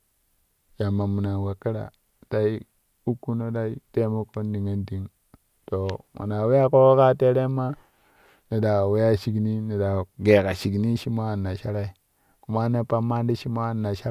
yamma minaan we ƙira tai ukkino ta taimakon niyonɗing to mana weya ƙoƙoi kaa teremma ne ta wa weya shiknii ne daa geeka shiknii shi mo anasarai kuma ne pamman ti shi mo anasarai